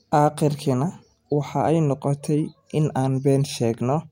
aakhirkiina waxa ay noqotay in aan been sheegno”.